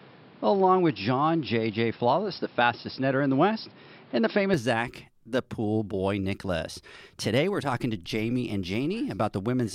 along with John J.J. Flawless, the fastest netter in the West, and the famous Zach, the pool boy Nicholas. Today, we're talking to Jamie and Janie about the women's